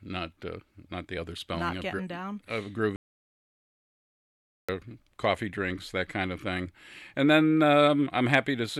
not uh, not the other spelling. Not of getting gro- down. Of Gruvi kombucha coffee drinks, that kind of thing. And then um, I'm happy to